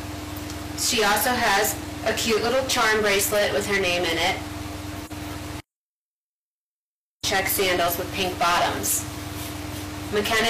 She also has a cute little charm bracelet with her name in it. check sandals with pink bottoms. MacKenna